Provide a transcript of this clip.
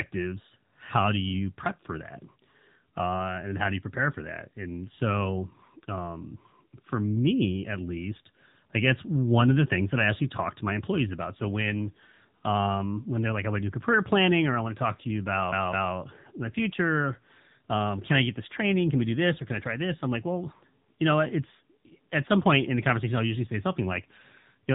perspectives how do you prep for that uh, and how do you prepare for that and so um, for me at least like that's one of the things that I actually talk to my employees about. So when um, when they're like, I want to do career planning or I want to talk to you about my future, um, can I get this training? Can we do this or can I try this? I'm like, well, you know, it's at some point in the conversation, I'll usually say something like, you